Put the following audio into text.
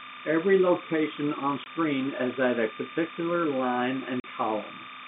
Every location onscreen is at a particular line and column.